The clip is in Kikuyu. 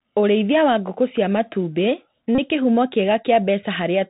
ũrĩithia wa ngũkũ cia matumbĩ nĩ kĩhumo kĩega kĩa mbeca harĩ